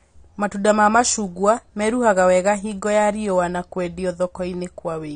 Matunda ma macungwa meruhaga wega hingo ya riũa na kwendio thoko-inĩ kũa